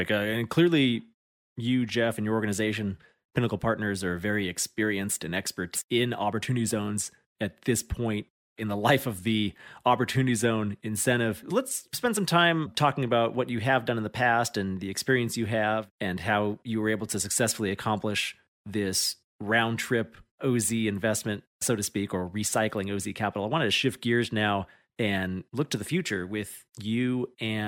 uh, and clearly you, Jeff, and your organization, Pinnacle Partners, are very experienced and experts in opportunity zones at this point in the life of the opportunity zone incentive. Let's spend some time talking about what you have done in the past and the experience you have and how you were able to successfully accomplish this round trip OZ investment, so to speak, or recycling OZ capital. I wanted to shift gears now and look to the future with you